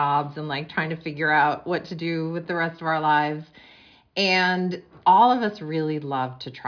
jobs, and like trying to figure out what to do with the rest of our lives. And all of us really loved to